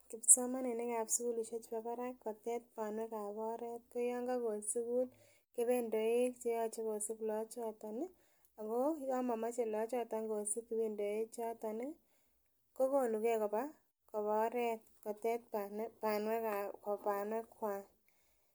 kipsomaninik ap sukulishek chepo parak atko keit panwek ap oret koyan kakon sukul ipendoek cheachei kosup lakochoton Ako kamomoche kosup lakochoton mtindoechoto kokonugei kopa oret kotyech panwek kwak